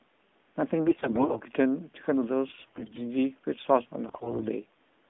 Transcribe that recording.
nothing beats a bowl of kitchen chicken noodles with zingy red sauce on the cold day